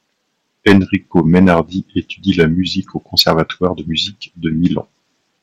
Enrico Mainardi étudie la musique au conservatoire de musique de Milan.